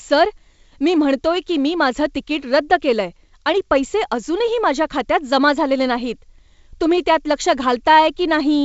Sir! मी म्हणतोय की मी माझं तिकीट रद्द केलंय आणि पैसे अजूनही माझ्या खात्यात जमा झालेले नाहीत. तुम्ही त्यात लक्ष घालताय की नाही?